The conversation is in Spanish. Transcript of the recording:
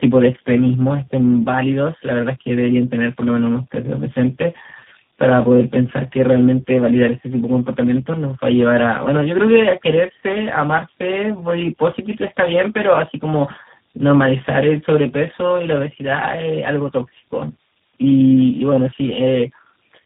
tipos de extremismo estén válidos. La verdad es que deberían tener por lo menos unos tres dedos de frente para poder pensar que realmente validar este tipo de comportamientos los va a llevar a, bueno, yo creo que quererse, amarse, body positive está bien, pero así como normalizar el sobrepeso y la obesidad es algo tóxico. Y, y bueno, sí, eh,